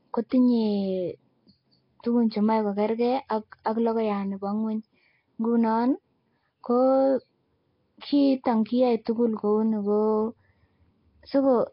kotinye tugun chemoe kokergee ak logoiyat nibo ng'weny ngunon ko kiiton kiyoe tugul kouni ko